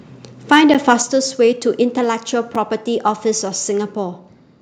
Find The fastest Way to Intellectual Property Office of Singapore